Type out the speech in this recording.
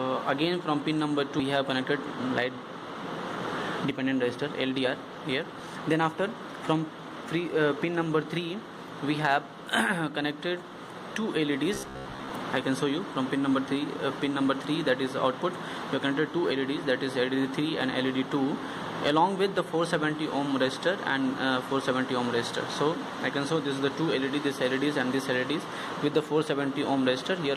again from pin number 2 we have connected light dependent resistor LDR here then after from three, uh, pin number 3 we have connected two LEDs I can show you from pin number 3 uh, pin number 3 that is output we connected two LEDs that is LED 3 and LED 2 along with the 470 ohm resistor and uh, 470 ohm resistor so I can show this is the two LED this LEDs and this LEDs with the 470 ohm resistor here